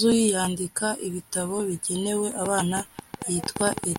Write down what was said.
yandika ibitabo bigenewe abana yitwa